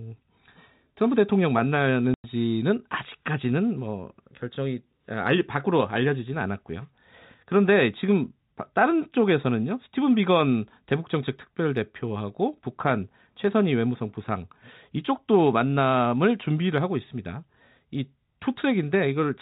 트럼프 대통령 만나는지는 아직까지는 뭐 결정이 아, 알, 밖으로 알려지지는 않았고요. 그런데 지금 다른 쪽에서는요. 스티븐 비건 대북정책 특별대표하고 북한 최선희 외무성 부상 이쪽도 만남을 준비를 하고 있습니다. 이 투트랙인데 이걸